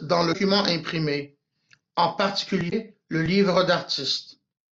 dans le document imprimé, en particulier le livre d’artiste.